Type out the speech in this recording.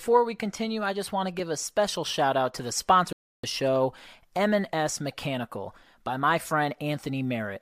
Before we continue, I just want to give a special shout out to the sponsors show, M&S Mechanical by my friend Anthony Merritt.